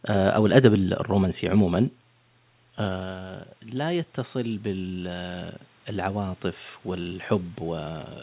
او الادب الرومانسي عموما لا يتصل بالعواطف والحب و